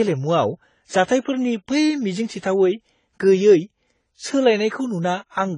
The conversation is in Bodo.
गेलेमुआव जाथायफोरनि बै मिजिंथिथावै गैयै सोलायनायखौ नुना आं